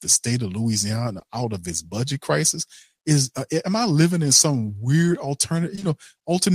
the state of louisiana out of this budget crisis is uh, am i living in some weird alternate you know alternate